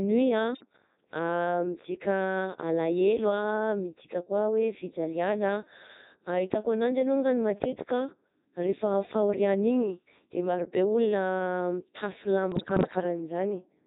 nuit ah, midika alahelo ah, midika koa hoe fijaliagna, ahitako ananjy alongany matetika rehefa fahoriagna igny de maro be olona mitafy lamba karakara anzany